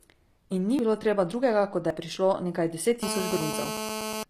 In ni bilo treba drugega, kot da je prišlo nekaj deset tisoč beguncev.